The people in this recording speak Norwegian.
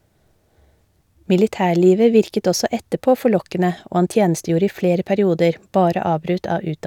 Militærlivet virket også etterpå forlokkende, og han tjenestegjorde i flere perioder, bare avbrutt av